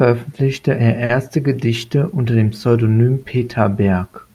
veröffentlichte er erste Gedichte unter dem Pseudonym Peter Berg.